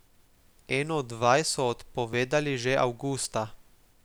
Eno od vaj so odpovedali že avgusta.